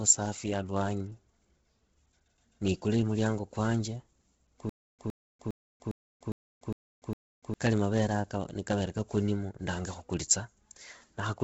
vusafi halwanyi, ndikule mulyango kwanje kwa kali mavereaka ni kavere kakonimu ndange khukulitsa, ndakhakulitsa